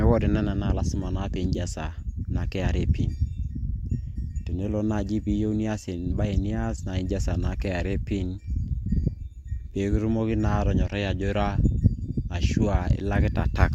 Neeku ore na ena na lasima pijasa ena KRA pin. Tenelo nai piyueu nias ebae nias, na ijasa ena KRA pin, pikitumokini naa atonyorrai ajo aira arashu ailakita tax